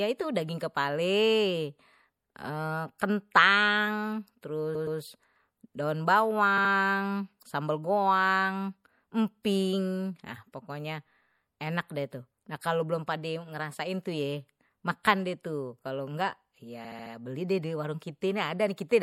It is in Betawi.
itu daging kepaling kentang terus daun bawang sambal goang emping ah pokoknya enak deh tuh nah kalau belum pade ngerasain tuh ye makan dia tuh kalau enggak ya beli deh di warung kite nih ada nih kite